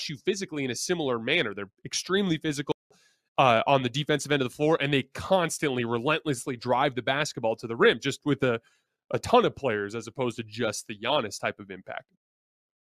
you physically in a similar manner. They're extremely physical uh, on the defensive end of the floor, and they constantly, relentlessly drive the basketball to the rim, just with a, a ton of players as opposed to just the Giannis type of impact.